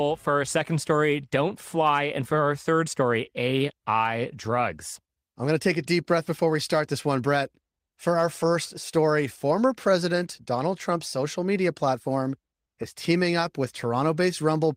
For our second story, Don't Fly. And for our third story, AI Drugs. I'm going to take a deep breath before we start this one, Brett. For our first story, former President Donald Trump's social media platform is teaming up with Toronto based Rumble.